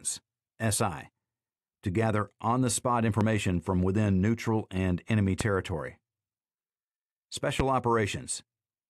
SI, to gather on-the-spot information from within neutral and enemy territory. Special operations,